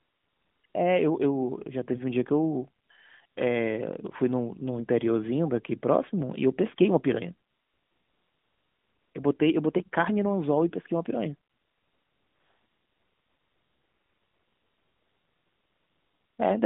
É, eu, eu já teve um dia que eu, é, eu fui num, num interiorzinho daqui próximo e eu pesquei uma piranha. Eu botei, eu botei carne no anzol e pesquei uma piranha. É,